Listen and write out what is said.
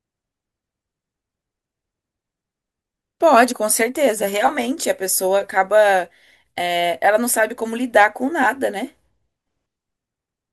Pode, com certeza. Realmente, a pessoa acaba. é, ela não sabe como lidar com nada, né?